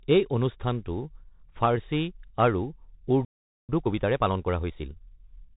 এই অনুষ্ঠানটো ফাৰ্চী আৰু উৰ্দু কবিতাৰে পালন কৰা হৈছিল।